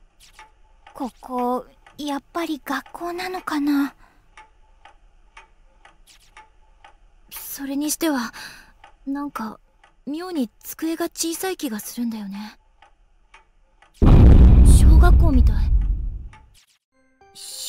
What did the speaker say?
ここやっぱり学校なのかなそれにしてはなんか妙に机が小さい気がするんだよね小学校みたい小